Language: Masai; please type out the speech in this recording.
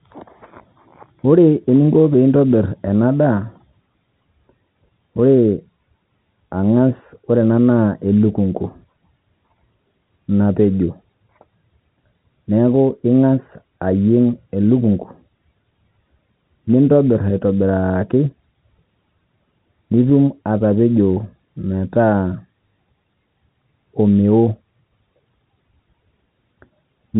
Ore eni inkoo pii etobiir ena ndaa, ore ang'as ore ena naa elikung'u nepejoo. Neeku ing'as ajiing'i elikung'u nitobiir aitobiraaki nituum atapejoo metaa omeoo.